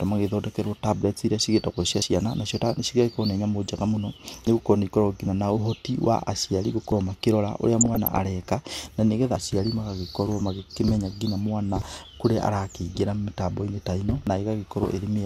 magĩthondekerwo tablet ĩrĩa cigĩtagwo cia ciana nacio cigakorwo nĩ thamũ njega mũno nĩgũkorwo nĩ ikoragwo na nginya ũhoti wa aciari gũkorwo makĩrora ũrĩa mwana areka nĩgetha aciari magakorwo makĩmenya ngĩnya mwana kũrĩa arakĩingĩra mĩtambo-inĩ ta ino na ĩgagĩkorwo ĩrĩ mĩega